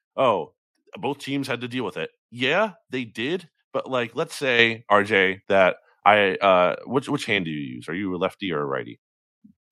oh, both teams had to deal with it. Yeah, they did. But like, let's say, RJ, that I, uh, which, which hand do you use? Are you a lefty or a righty?